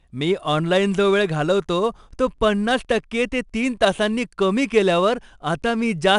मी online जो वेळ घालवतो तो पन्नास टक्के ते तीन तासांनी कमी केल्यावर आता मी जास्त